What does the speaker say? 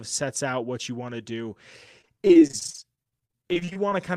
of sets out what you want to do is if you want to kind